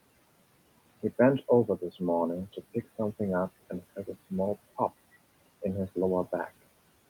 He bent over this morning to pick something up and heard a small pop in his lower back.